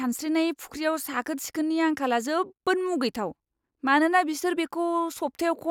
सानस्रिनाय फुख्रियाव साखोन सिखोननि आंखालआ जोबोद मुगैथाव, मानोना बिसोर बेखौ सप्तायाव